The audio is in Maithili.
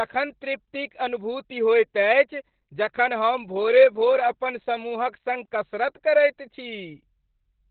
तखन तृप्तिक अनुभूति होयत अछि जखन हम भोरे भोरे अपन समूहक सङ्ग कसरत करैत छी।